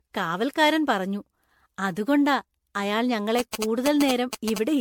കാവൽക്കാരൻ പറഞ്ഞു. അതുകൊണ്ടാ അയാൾ ഞങ്ങളെ കൂടുതൽ നേരം ഇവിടെ